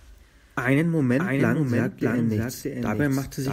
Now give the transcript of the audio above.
Einen Moment lang sagte er nichts,